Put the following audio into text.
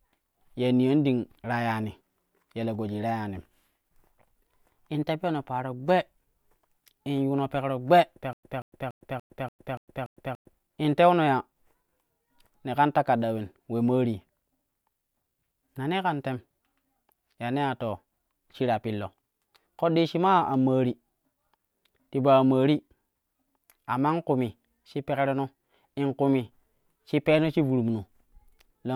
ya niyan ding ta yaani ya la gojii ta yanim. In tebyono paro gbe, in yuno pekro gbe pekron In tenno ya ne kan takad da ulen ule maarii na nei kan tem ya ne ya to shita pillo ƙoɗɗi shimaa an maari, ti po ya maari amman kumi shi pekro no, in kumi shi peeni shi vurum no